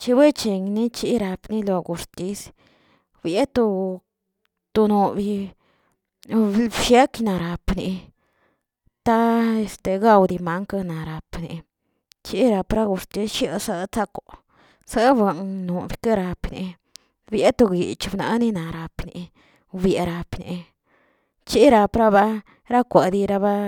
Chewenche gnich nirak winlo axtis, bieto to no bie wbelbsheknaꞌpni ta este gaw dimanka narapne, chira para goxtex yasa tsakoo sebuan arkara pnee, bieꞌ tognich bnaa narapnee wbierapnee, chera praba yakwari ba